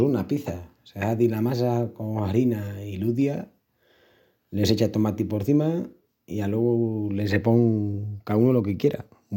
una piça. Se hazi la massa con harina i ludia. Le s'echa tomati porcima i alogu le se pon caúnu lo que quiera. Un